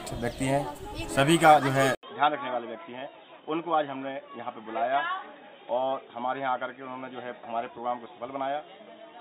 व्यक्ति हैं सभी का जो है ध्यान रखने वाले व्यक्ति हैं उनको आज हमने यहाँ पर बुलाया और हमारे यहाँ आकर के उन्होंने जो है हमारे प्रोग्राम को सफल बनाया